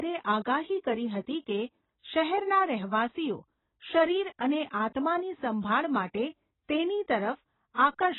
આગાહી કરી હતી કે શહેરના રહેવાસીઓ 'શરીર અને આત્માની સંભાળ' માટે તેની તરફ